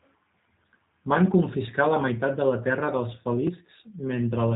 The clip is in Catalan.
Van confiscar la meitat de la terra dels faliscs mentre